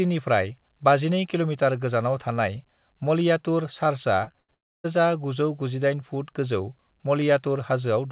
"कच्चिनिफ्राय 52 kilometre गोजानाव थानाय मलयातुर चार्चआ 1,998 फुट गोजौ मलयातुर हाजोआव